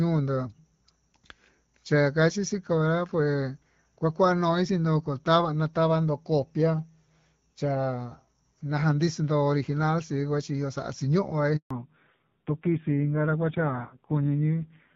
ñuu nduu chakaxi chikonrá kuer nakuanuxi nokotanguó anatavano copia cha'a na'a ndixino originañ china chiyo xaxhí ñoo nguenó, tuu kixii inkana kuachá konini